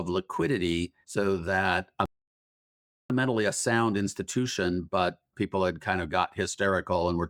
of liquidity so that a fundamentally a sound institution, but people had kind of got hysterical and were